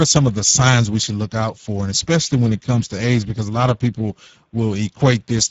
are some of the signs we should look out for and especially when it comes to age because a lot of people will equate this